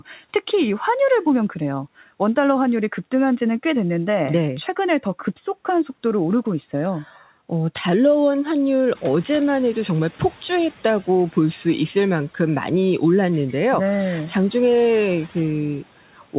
특히 이 환율을 보면 그래요. 원달러 환율이 급등한 지는 꽤 됐는데 네. 최근에 더 급속한 속도로 오르고 있어요. 어, 달러원 환율 어제만 해도 정말 폭주했다고 볼 수 있을 만큼 많이 올랐는데요. 네. 장중에 그